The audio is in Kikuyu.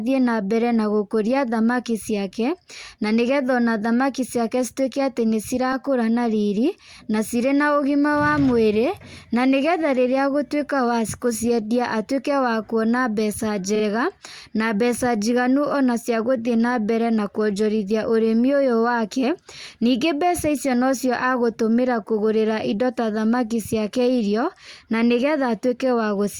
athiĩ na mbere na kũrĩithia thamaki ciake, na nĩgetha thamaki ciake citwĩke atĩ nĩ ciakũra na rĩrĩ, na cirĩ na ũgima wa mwĩrĩ, na nĩgetha rĩrĩa agũtwĩka wa gũciendia atwĩke wa kuona mbeca njega, na mbeca njiganu cia gũthiĩ na mbere na kwonjorithia ũrĩmi ũyũ wake, ningĩ mbeca ici no cio agũtũmĩra kũgũrĩra indo ta thamaki ciake irio, na nĩgetha atwĩke wa gũcihe